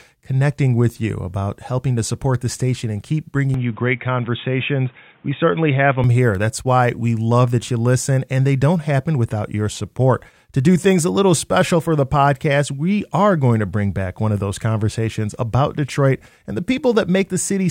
connecting with you about helping to support the station and keep bringing you great conversations. We certainly have them here. That's why we love that you listen, and they don't happen without your support to do things a little special for the podcast, we are going to bring back one of those conversations about Detroit and the people that make the city